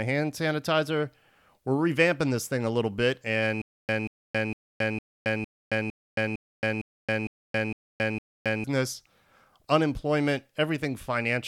the hand sanitizer. We're revamping this thing a little bit and business unemployment, everything financial.